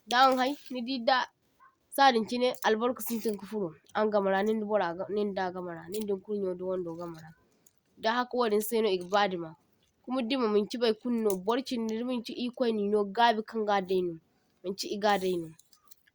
da’an hai nidi da sadiŋ chine albarka sintiŋ ka furo an gama ra niŋ da bara niŋ da gama ra, niŋ daniŋ kurnyo da wando gama ra daŋ haka wadi se no igaba dima. Kuma dima manchi bai kulul no bar chindi di manchi irkwai nino gabi kaŋ ga dai no manchi iga dai no